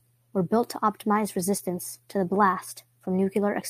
were built to optimise resistance to the blast from nuclear